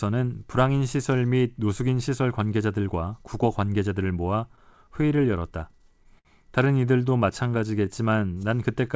부서는 불황인 시설 및 노숙인 시설 관계자들과 국어 관계자들을 모아 회의를 열었다. 다른 이들도 마찬가지겠지만 난